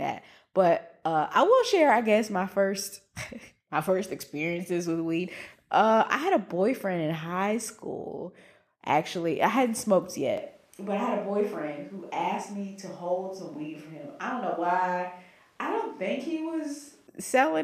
that. But uh, I will share I guess my first my first experiences with weed. Uh, I had a boyfriend in high school. Actually, I hadn't smoked yet, but I had a boyfriend who asked me to hold some weed for him. I don't know why. I don't think he was selling